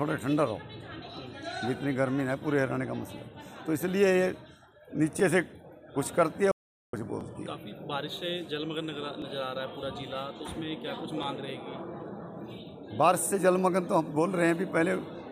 थोड़ा ठंडा रहो जितनी गर्मी ना पूरे हरियाणा का मसला तो इसलिए ये नीचे से कुछ करती है कुछ बोलती है काफ़ी बारिश से जलमग्न नजर आ रहा है पूरा जिला तो उसमें क्या कुछ मांग रहेगी बारिश से जलमग्न तो हम बोल रहे हैं भी पहले